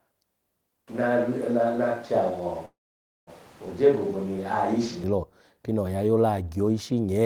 na- na- ona pya woje gogo ni ayishi ni lo pini ayola gyo ishi nyee